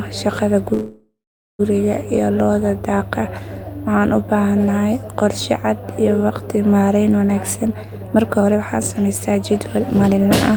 shaqada guriga iyo loda daaqa waxaan u baahanahay qorshe cad iyo waqti maarayn wanaagsan. Marka hore waxaan samaystaa jadwal maalinle ah